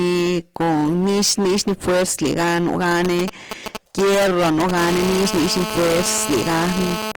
cun- rnix-rnixni fuerz liga nú gani hierro nú gani ni nix rnixni fuerz liga,